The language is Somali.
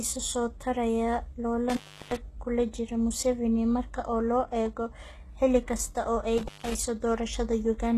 isa soo taraya loolan kula jira Museveni marka loo eego xilli kasta oo ay dhacayso doorashada Uganda.